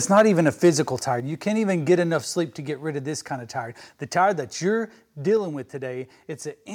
it's not even a physical tired. You can't even get enough sleep to get rid of this kind of tired. The tired that you're dealing with today, it's an